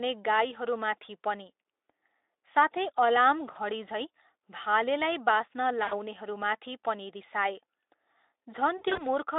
गाईहरूमाथि पनि। साथै अलार्म घडीझैँ भालेलाई बास्न लाउनेहरूमाथि पनि रिसाए। झन त्यो मूर्ख